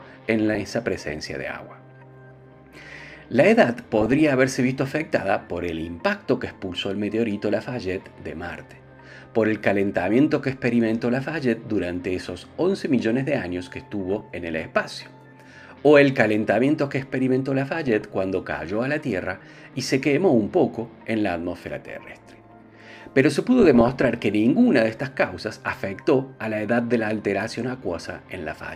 en la, esa presencia de agua. La edad podría haberse visto afectada por el impacto que expulsó el meteorito Lafayette de Marte por el calentamiento que experimentó Lafayette durante esos 11 millones de años que estuvo en el espacio, o el calentamiento que experimentó Lafayette cuando cayó a la Tierra y se quemó un poco en la atmósfera terrestre. Pero se pudo demostrar que ninguna de estas causas afectó a la edad de la alteración acuosa en Lafayette.